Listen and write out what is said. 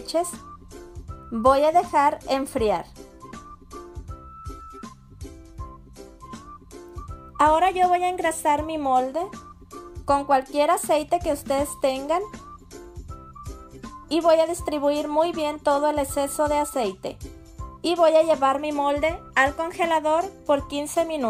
leches, Voy a dejar enfriar. Ahora yo voy a engrasar mi molde con cualquier aceite que ustedes tengan y voy a distribuir muy bien todo el exceso de aceite y voy a llevar mi molde al congelador por 15